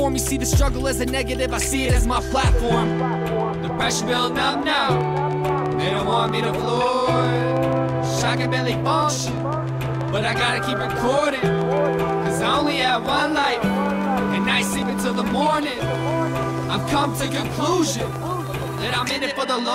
You see the struggle as a negative, I see it as my platform. The pressure building up now. They don't want me to floor. I can barely function. But I gotta keep recording, cause I only have one life, and I sleep until the morning. I've come to conclusion that I'm in it for the long